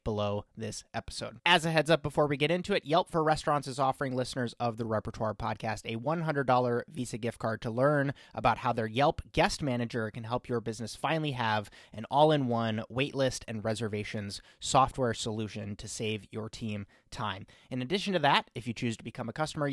below this episode. As a heads up before we get into it, Yelp for Restaurants is offering listeners of the Repertoire podcast a $100 Visa gift card to learn about how their Yelp guest manager can help your business finally have an all in one waitlist and reservations software solution to save your team time. In addition to that, if you choose to become a customer,